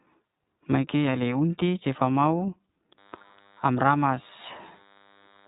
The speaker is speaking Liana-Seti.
Ma kei le a'unti sefa mau am ramas